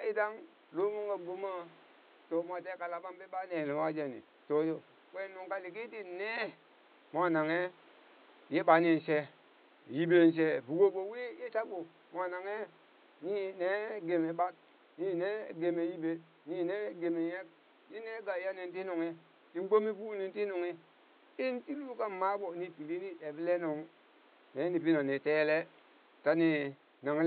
idan lomon ka gboma to mo teka laɓanɓe ɓa nele nwa jenni? toyo kwen nungka liki tinne mwa nanghe ye ɓanin she, yiɓen she vuko ɓo wii ye taɓo mwa nanghe nine geme ɓat nine geme yiɓe nine geme nyek, ninne ganya nin ti nunghi tin gbome funi ti nunghi, in shi lul kan maɓo ni pili ni ɗeble nung, neni pina ni tele tani nangle